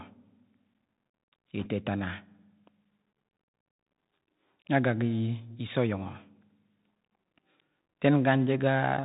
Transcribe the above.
ito Ẹtana. aga ga ise ọyọngọ. dẹn gang ga